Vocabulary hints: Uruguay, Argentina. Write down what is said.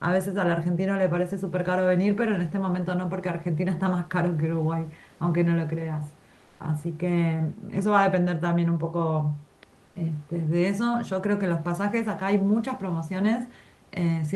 a veces al argentino le parece súper caro venir, pero en este momento no, porque Argentina está más caro que Uruguay, aunque no lo creas. Así que eso va a depender también un poco este, de eso. Yo creo que los pasajes, acá hay muchas promociones, eh,